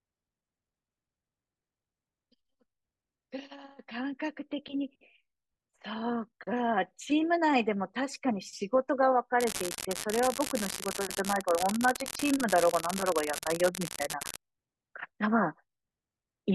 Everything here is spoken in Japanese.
うわー感覚的に、そうか、チーム内でも確かに仕事が分かれていて、それは僕の仕事じゃないから、同じチームだろうが何だろうがやんないよ、みたいな。だわ、い